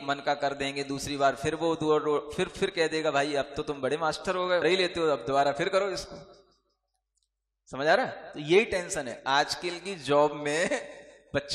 मन का कर देंगे दूसरी बार फिर वो दो फिर फिर कह देगा भाई अब तो तुम बड़े मास्टर हो गए कर ही लेते हो अब दोबारा फिर करो इसको समझ आ रहा है तो यही टेंशन है आजकल की जॉब में बच्चे